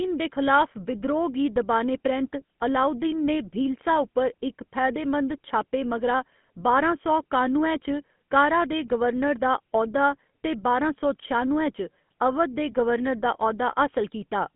दे खलाफ विद्रोह् गी दबाने परैंत्त, अलाउद्दीन ने भीलसा उप्पर इक फायदेमंद छापे मगरा, बारां सौ कानुए च कारा दे गवर्नर दा औह्‌दा ते बारां सौ छआनुए च अवध दे गवर्नर दा औह्‌दा हासल कीता।